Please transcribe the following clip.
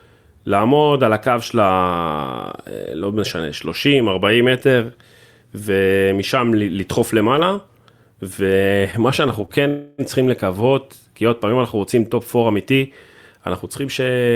לעמוד על הקו של ה... לא משנה, 30, 40 מטר, ומשם לדחוף למעלה. ומה שאנחנו כן צריכים לקוות, כי עוד פעמים אנחנו רוצים טופ 4 אמיתי, אנחנו צריכים